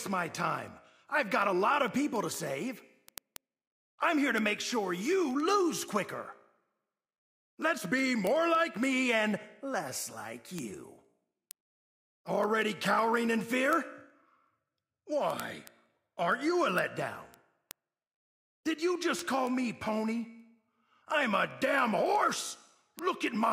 my time. I've got a lot of people to save. I'm here to make sure you lose quicker. Let's be more like me and less like you. Already cowering in fear? Why, aren't you a letdown? Did you just call me pony? I'm a damn horse! Look at my